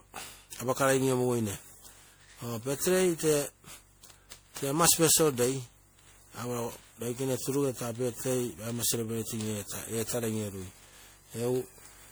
apake lolomuguire birthday tee ama special day roikene tee turuge paigomma birthday teimmoi.